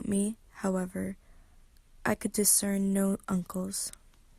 me, however, I could discern no uncles.